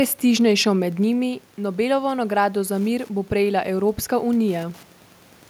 Najprestižnejšo med njimi, Nobelovo nagrado za mir, bo prejela Evropska unija.